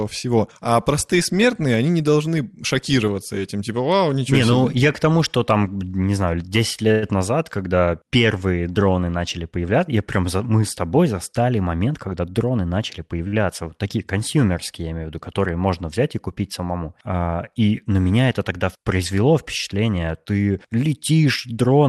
всего. А простые смертные, они не должны шокироваться этим. Типа, вау, ничего не, ну, себе. ну, я к тому, что там, не знаю, 10 лет назад, когда первые дроны начали появляться, я прям, за... мы с тобой застали момент, когда дроны начали появляться. Вот такие консюмеры парфюмерские, я имею в виду, которые можно взять и купить самому. А, и на меня это тогда произвело впечатление. Ты летишь дроном